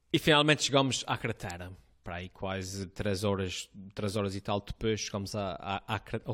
e finalmente chegamos à cratera. Para aí quase 3 horas, 3 horas e tal depois chegamos à, à, à, ao